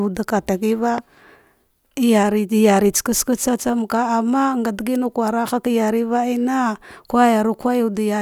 wude kate keva, yaritsa ve tsatsamka nga digina kwara nayariva ah ina, kuyari kuywvu yam